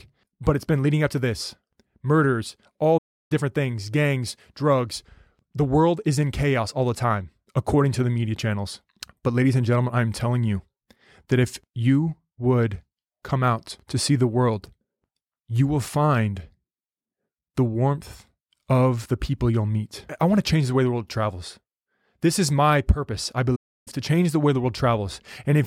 but it's been leading up to this murders, all different things, gangs, drugs. The world is in chaos all the time, according to the media channels. But, ladies and gentlemen, I'm telling you that if you would come out to see the world you will find the warmth of the people you'll meet. I want to change the way the world travels. This is my purpose, I believe, to change the way the world travels. And if